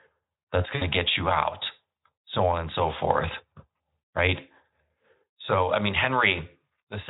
that's going to get you out, so on and so forth. Right? So, I mean, Henry